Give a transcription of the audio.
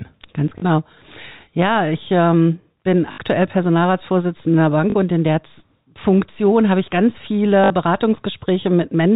Ganz genau. Ja, ich ähm, bin aktuell Personalratsvorsitzende der Bank und in der Funktion habe ich ganz viele Beratungsgespräche mit